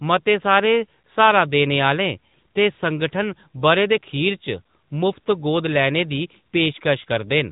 मते सारे स्हारा देने आह्‌ले ते संगठन बʼरे दे खीर च मुफत गोद लैने दी पेशकश करदे न।